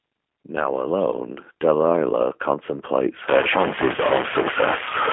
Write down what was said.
Now alone, Dalila contemplates her chances of success.